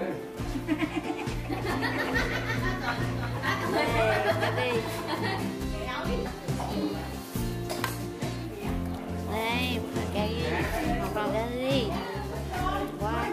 đây một cây một đầu ra đi quá